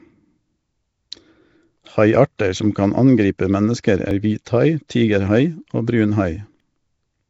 Haiarter som kan angripe mennesker er hvithai, tigerhai og brunhai.